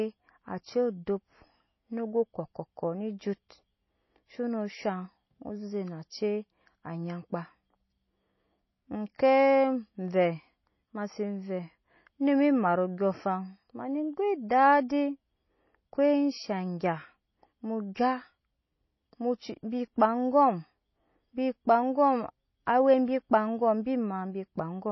acei adop no go kɔkɔkɔ ne ejut shone shaŋ ozeze na acei a nyankpa oke vɛ ma se vɛɛ numme mat andyɔɔŋafan ma ne go edaadi ke sha gya mu gyaa muc bi kpaa angom bi kpaa angom awɛ bi kpaa angom bi maa bi kpaa angom